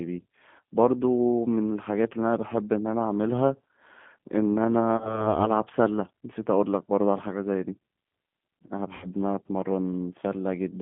بيه برضه من الحاجات اللي انا بحب ان انا اعملها ان انا العب سله نسيت اقول لك برضه على حاجه زي دي انا بحب ان انا اتمرن سله جدا